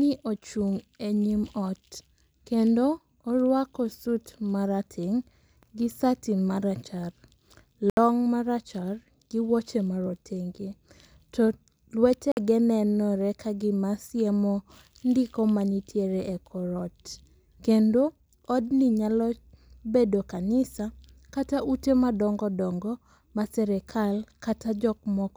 ochung' e nyim ot kendo oruako sut marateng' gi sati marachar. Long' marachar gi wuoche marotenge. To luetege nenore kagima siemo ndiko manitiere e kor ot. Kendo odni nyalo bedo kanisa kata ute madongo dongo mar sirikal kata jok moko